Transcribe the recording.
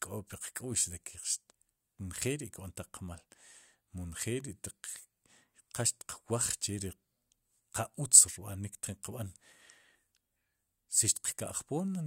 k'u'x de que njeel ri kb'antaj qmaal. mu njeel ri' tiq qal xtiqwaaj, che ri qa utz tjin rb'anik tjin b'an si xtiq ka'j poom